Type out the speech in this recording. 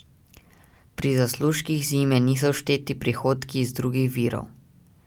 Pri zaslužkih zime niso všteti prihodki iz drugih virov.